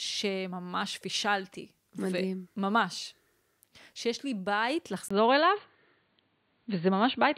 שממש פישלתי. מדהים. ממש. שיש לי בית לחזור אליו, וזה ממש בית